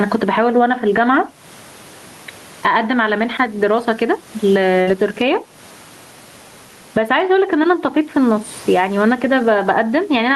انا كنت بحاول وانا في الجامعه اقدم على منحه دراسه كده ل- لتركيا بس عايزه اقولك ان انا انطفيت في النص يعني وانا كده ب- بقدم يعني